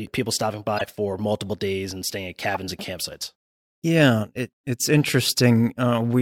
people stopping by for multiple days and staying at cabins and campsites? Yeah, it, it's interesting. Uh, we